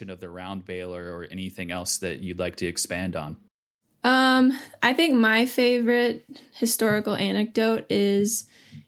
of the round baler or anything else that you'd like to expand on? Um, I think my favorite historical anecdote is